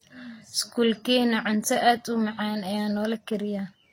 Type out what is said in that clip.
skolkena cunta aad umacan ayaa nolakariyaa